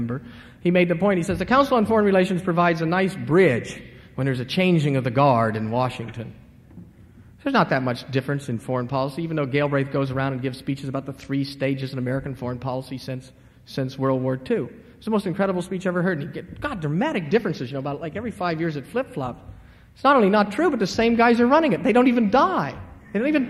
member, he made the point. He says, The Council on Foreign Relations provides a nice bridge when there's a changing of the guard in Washington. There's not that much difference in foreign policy, even though Galbraith goes around and gives speeches about the three stages in American foreign policy since, since World War II. It's the most incredible speech I ever heard. And you get, God, dramatic differences, you know, about like every five years it flip flops. It's not only not true, but the same guys are running it. They don't even die. They don't even